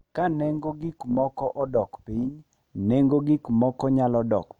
Ka nengo gik moko odok piny, nengo gik moko nyalo dok